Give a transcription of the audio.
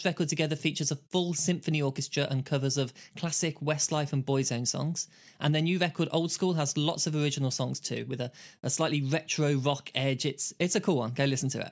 record together features a full symphony orchestra and covers of classic Westlife and Boyzone songs. And their new record, Old School, has lots of original songs too, with a, a slightly retro rock edge. It's, it's a cool one. Go listen to it.